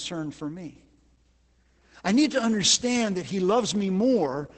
concern for me. I need to understand that he loves me more